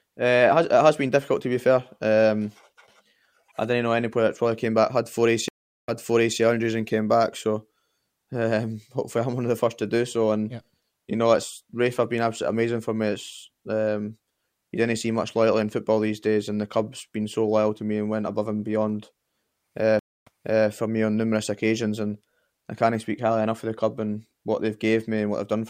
Uh, it, has, it has been difficult to be fair. Um, I didn't know any player that probably came back. Had four ACL injuries and came back, so um, hopefully I'm one of the first to do so. And yep. you know, it's Raith have been absolutely amazing for me. It's um, you didn't see much loyalty in football these days, and the club's been so loyal to me and went above and beyond uh, for me on numerous occasions, and I can't speak highly enough of the club and what they've gave me and what they've done for